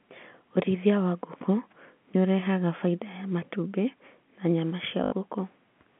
ũrĩithia wa ngũkũ nĩũrehaga baida ya matumbĩ na nyama cia ngũkũ